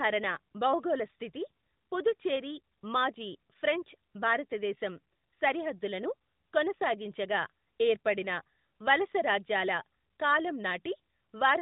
భౌగోళస్థితి పుదుచ్చేరి మాజీ ఫ్రెంచ్ భారతదేశం సరిహద్దులను కొనసాగించగా ఏర్పడిన వలసరాజ్యాల కాలం నాటి